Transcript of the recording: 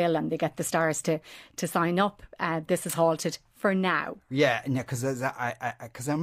and they get the stars to to sign up. Uh, this is halted for now. Yeah, because I because I, I,